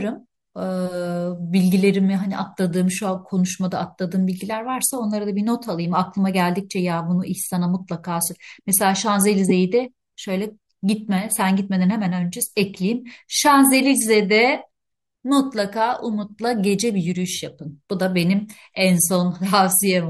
Ee, bilgilerimi hani atladığım şu an konuşmada atladığım bilgiler varsa onlara da bir not alayım aklıma geldikçe ya bunu İhsan'a mutlaka sö- mesela Şanzelize'yi de şöyle gitme sen gitmeden hemen önce ekleyeyim Şanzelize'de mutlaka Umut'la gece bir yürüyüş yapın bu da benim en son tavsiyem